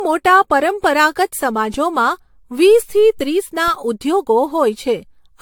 મોટા પરંપરાગત સમાજોમાં વીસથી ત્રીસના ઉદ્યોગો હોય છે